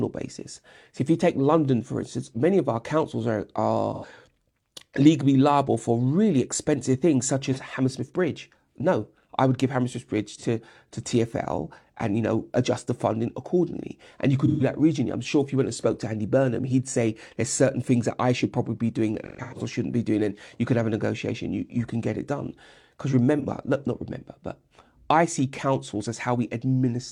basis. So if you take London, for instance, many of our councils are, are legally liable for really expensive things such as Hammersmith Bridge. No, I would give Hammersmith Bridge to, to TFL and you know adjust the funding accordingly. And you could that regionally. I'm sure if you went and spoke to Andy Burnham, he'd say there's certain things that I should probably be doing that the council shouldn't be doing, and you can have a negotiation. You you can get it done. Because remember, not remember, but I see councils as how we administer